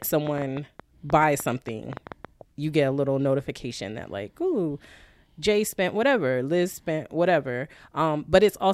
someone buys something, you get a little notification that like, ooh, Jay spent whatever, Liz spent whatever. Um, but it's